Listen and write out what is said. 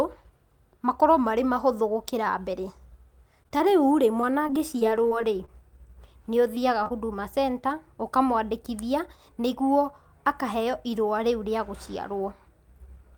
makorwo marĩ mahũthũ gũkĩra mbere. Tarĩurĩ, mwana angĩciarũo rĩ, nĩ ũthiaga Huduma Centerũkamwandĩkithia nĩguo akaheo irũa rĩũ rĩa gũciarwo